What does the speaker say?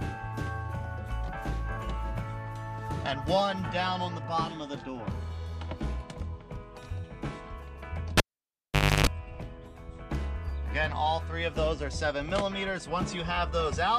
and one down on the bottom of the door. Again, all three of those are seven millimeters. Once you have those out,